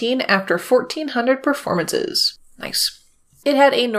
after 1400 performances. Nice. It had a North